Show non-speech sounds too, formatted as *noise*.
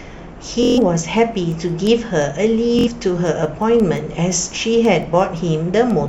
*noise* he was happy to give her A lift to her appointment as she had bought him the